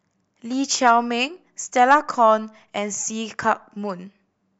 Lee Chiaw Meng Stella Kon and See Chak Mun